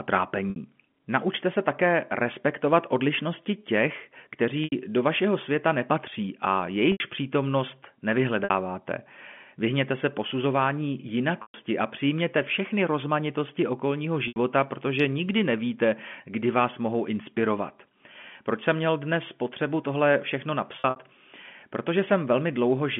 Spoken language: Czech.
trápení. Naučte se také respektovat odlišnosti těch, kteří do vašeho světa nepatří a jejichž přítomnost nevyhledáváte. Vyhněte se posuzování jinakosti a přijměte všechny rozmanitosti okolního života, protože nikdy nevíte, kdy vás mohou inspirovat. Proč jsem měl dnes potřebu tohle všechno napsat? Protože jsem velmi dlouho